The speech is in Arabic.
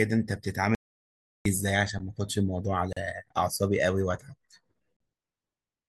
كده أنت بتتعامل إزاي عشان ما اخدش الموضوع على أعصابي قوي وأتعب